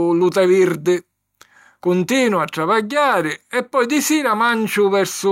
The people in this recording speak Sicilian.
lu te virdi. Cuntinu a travagghiari e poi di sira manciu versu